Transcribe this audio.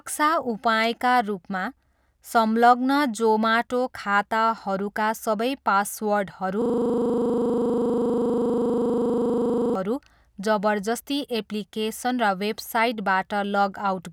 उपायका रूपमा, संलग्न जोमाटो खाताहरूका सबै पासवर्डहरू खाताहरू जबरजस्ती एप्लिकेसन र वेबसाइटबाट लग आउट